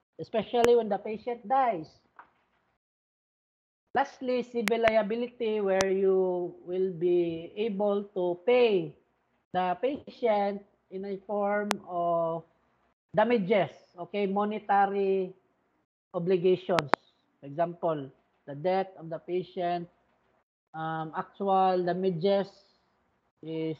especially when the patient dies. Lastly, civil liability where you will be able to pay the patient in a form of damages, okay, monetary obligations. For example, the death of the patient, um, actual damages is